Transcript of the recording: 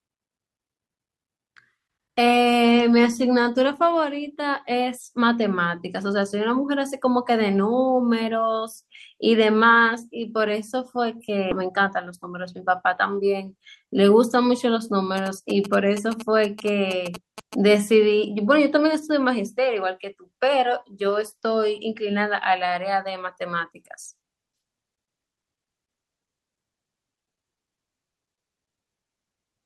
Eh, mi asignatura favorita es matemáticas, o sea, soy una mujer así como que de números y demás, y por eso fue que, me encantan los números, mi papá también le gustan mucho los números y por eso fue que decidí, yo- bueno, yo también estudio magisterio igual que tú, pero yo estoy inclinada al área de matemáticas.